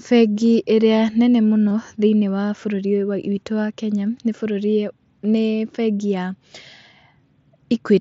Bengi ĩrĩa nene mũno thiĩniĩ wa bũrũri witũ wa Kenya, nĩ bũrũri, nĩ bengi ya Equity